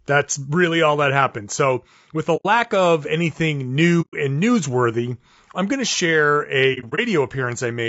That's really all that happened. So, with a lack of anything new and newsworthy, I'm going to share a radio appearance I